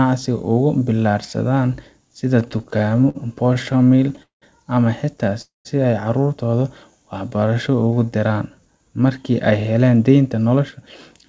ganacsi uga bilaarsadan, sida tukaanno, posho mill, ama xitaa si ay carruurtooda waxbarasho ugu diraan. Markii ay heleen deynta,